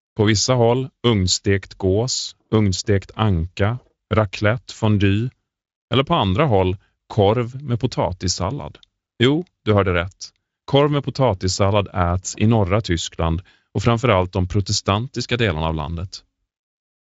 På vissa håll ugnstekt gås, ugnstekt anka, raclette, fondue eller på andra håll korv med potatissallad. Jo, du hörde rätt. Korv med potatissallad äts i norra Tyskland och framförallt de protestantiska delarna av landet.